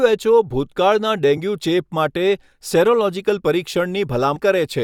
WHO ભૂતકાળના dengue ચેપ માટે સેરોલોજીકલ પરીક્ષણની ભલામણ કરે છે.